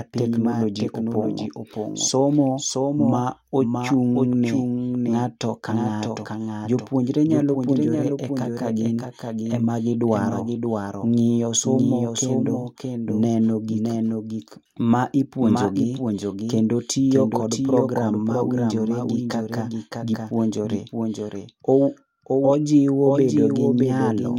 piny ma teknoloji opong'o. Somo ma ochung'ne ng'ato ka ng'ato. Jopuonjre nyalo puonjore e kaka gin ema gidwaro. ng'iyo somo kendo neno gik ma ipuonjogi kendo tiyo kod program ma winjore gi kaka gipuonjore. Ojiwo bedo gi